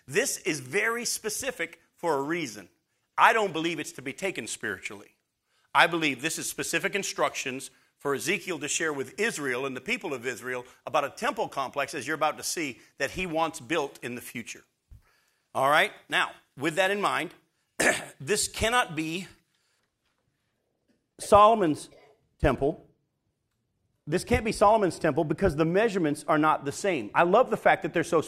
This is very specific for a reason. I don't believe it's to be taken spiritually. I believe this is specific instructions for Ezekiel to share with Israel and the people of Israel about a temple complex, as you're about to see, that he wants built in the future. All right, now, with that in mind, this cannot be Solomon's temple. This can't be Solomon's temple because the measurements are not the same. I love the fact that they're so